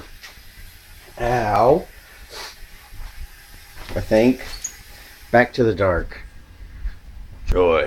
Ow. I think. Back to the dark. Join